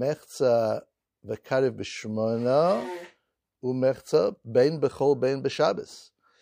umechza v'karev b'shmona umechza bein b'chol bein b'shabes.